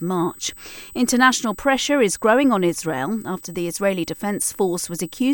March. International pressure is growing on Israel after the Israeli Defense Force was accused